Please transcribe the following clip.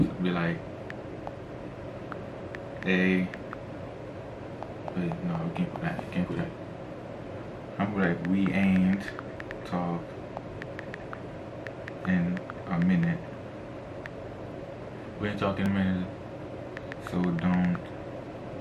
be like Hey no, we can't put that. Can't put that. I'm like we ain't talk in a minute. We ain't talking a minute, so don't